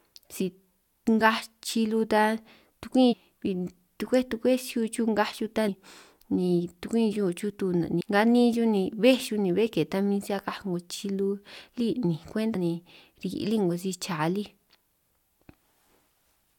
ngaj chilu ta tukwin tukwej tukwej siu chuj ngaj chuj ta ni tukwin chuj 'ngo chutu ni nga niin chuj ni bbej chuj ni bé ke ta min si akaj 'ngo chilu lí 'ninj kwenta ni kiri' lí 'ngo si cha lí.